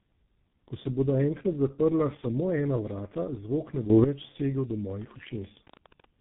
Ko se bodo enkrat zaprla samo ena vrata, zvok ne bo več segel do mojih ušes.